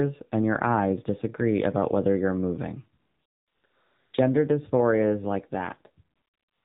and your eyes disagree about whether you're moving. Gender dysphoria is like that